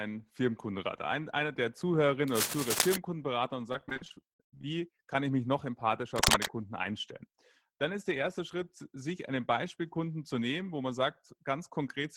ein Firmenkundenberater. Ein, einer der Zuhörerinnen oder Zuhörer ist Firmenkundenberater und sagt, Mensch, wie kann ich mich noch empathischer auf meine Kunden einstellen? Dann ist der erste Schritt, sich einen Beispielkunden zu nehmen, wo man sagt, ganz konkret